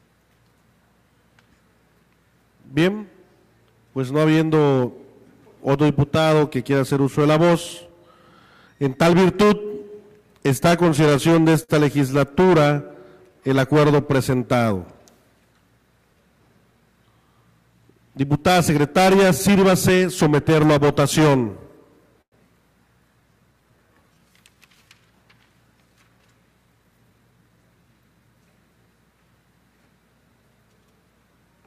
Bien, pues no habiendo otro diputado que quiera hacer uso de la voz, en tal virtud está a consideración de esta legislatura el acuerdo presentado. Diputada secretaria, sírvase someterlo a votación.